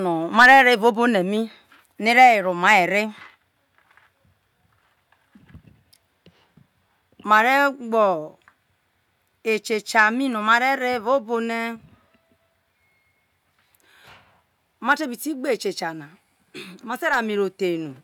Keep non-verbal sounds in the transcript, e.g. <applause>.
no mare re evao ebone mi no ere were oma ere <hesitation> ma re gbo eshesha mi ma te bi ti gbe eshesha na ma te ro ame ro the no